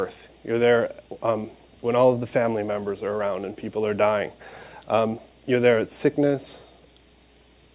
birth, you're there um, when all of the family members are around and people are dying, um, you're there at sickness.